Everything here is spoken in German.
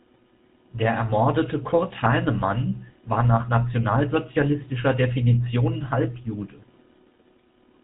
Der ermordete Kurt Heinemann war nach nationalsozialistischer Definition Halbjude.